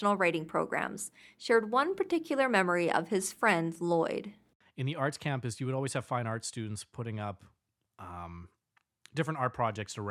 writing programs, shared one particular memory of his friend Lloyd. In the arts campus, you would always have fine arts students putting up um, different art projects